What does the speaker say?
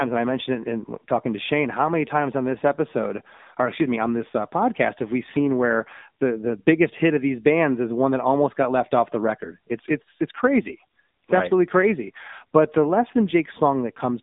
and I mentioned it in talking to Shane, how many times on this episode, or excuse me, on this uh, podcast, have we seen where the the biggest hit of these bands is one that almost got left off the record? It's it's it's crazy. It's right. absolutely crazy. But the Less Than Jake song that comes